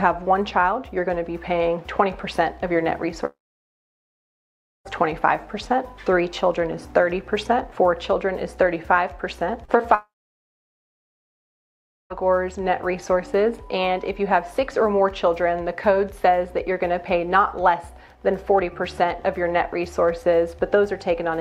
have one child, you're going to be paying 20% of your net resources. 25%. Three children is 30%. Four children is 35%. For five obligor's net resources. And if you have six or more children, the code says that you're going to pay not less than 40% of your net resources, but those are taken on